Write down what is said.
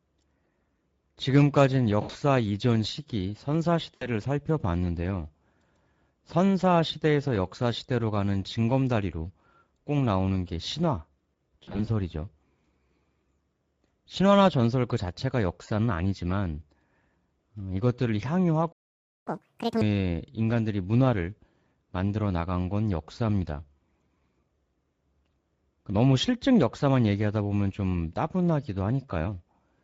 지금까지는 역사 이전 시기 선사시대를 살펴봤는데요. 선사시대에서 역사시대로 가는 징검다리로 꼭 나오는 게 신화, 전설이죠. 신화나 전설 그 자체가 역사는 아니지만 어, 이것들을 향유하고 그를 통해 인간들이 문화를 만들어 나간 건 역사입니다. 그 너무 실증 역사만 얘기하다 보면 좀 따분하기도 하니까요.